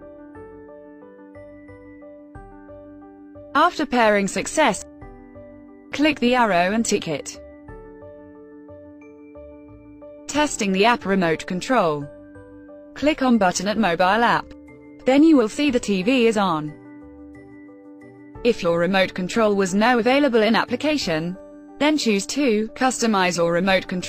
After pairing success, click the arrow and tick it. Testing the app remote control. Click on button at mobile app. Then you will see the TV is on. If your remote control was no available in application, then choose to customize your remote